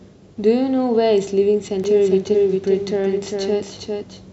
do you know where is Living Sanctuary return Brethren's Church